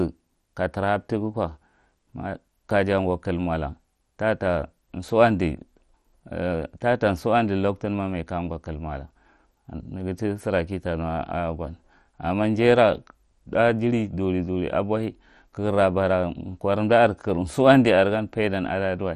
ka tara afthegu kow kafa, guw kilmola tata suwandi a suwandi lauctinmamai kaja ngowa kilmola a noghi tisihra kita nuwakon ama jiyera dhajiri duri duri aboli kaghiral bara garda aria kaghirra suwandi argan faidan